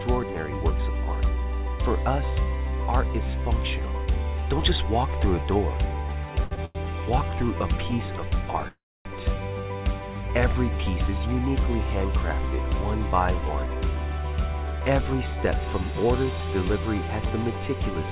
extraordinary works of art. For us, art is functional. Don't just walk through a door, walk through a piece of art. Every piece is uniquely handcrafted one by one. Every step from order to delivery has been meticulously